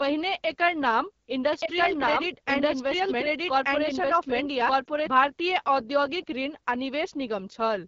पहिने एकर नाम industrial credit and investment corporation of India भारतीय औद्योगिक ऋण आ निवेश निगम छल।